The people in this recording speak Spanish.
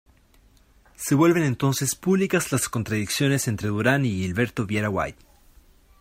Se vuelven entonces públicas las contradicciones entre Durán y Gilberto Vieira White.